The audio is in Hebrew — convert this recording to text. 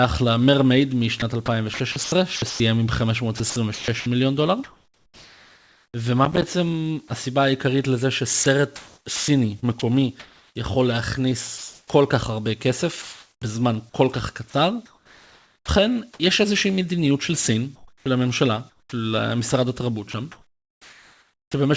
למרמייד משנת 2016 שסיים עם 526 מיליון דולר. ומה בעצם הסיבה העיקרית לזה שסרט סיני מקומי יכול להכניס כל כך הרבה כסף בזמן כל כך קצר? ובכן יש איזושהי מדיניות של סין של הממשלה, של משרד התרבות שם, שבמשך